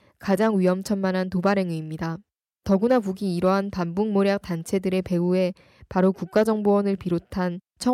가장 위험천만한 도발행위입니다. 더구나 북이 이러한 반북 모략 단체들의 배후에 바로 국가정보원을 비롯한